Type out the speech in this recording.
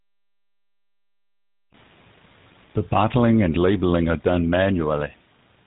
The bottling and labelling are done manually.